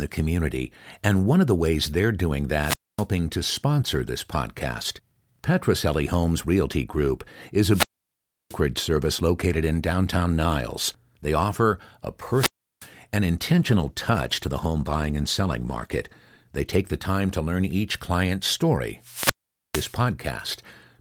the community, and one of the ways they're doing that helping to sponsor this podcast. Petrocelli Homes Realty Group is brokerage service located in downtown Niles. They offer a and intentional touch to the home buying and selling market. They take the time to learn each client's story, podcast,